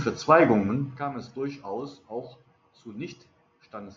Verzweigungen kam es durchaus auch zu nicht